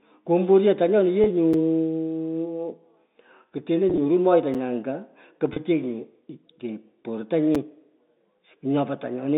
kumbur ye tanyon, yee nyuw kuteno pertany nyoru moghtangi anga kupithy nyu nyopo tanyoni,